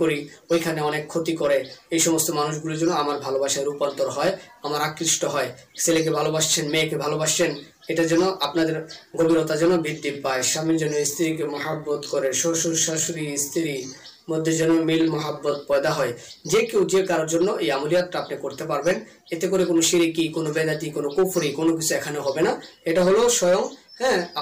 করি ওইখানে অনেক ক্ষতি করে এই সমস্ত মানুষগুলোর জন্য আমার ভালোবাসায় রূপান্তর হয় আমার আকৃষ্ট হয় ছেলেকে ভালোবাসছেন মেয়েকে ভালোবাসছেন এটা যেন আপনাদের গভীরতা যেন বৃদ্ধি পায় স্বামী যেন স্ত্রীকে মহাব্বত করে শ্বশুর শাশুড়ি স্ত্রী মধ্যে যেন মিল মহাব্বত পয়দা হয় যে কেউ যে কারোর জন্য এই আমলিয়াতটা আপনি করতে পারবেন এতে করে কোনো সিরিকি কোনো বেদাতি কোনো কুফরি কোনো কিছু এখানে হবে না এটা হলো স্বয়ং হ্যাঁ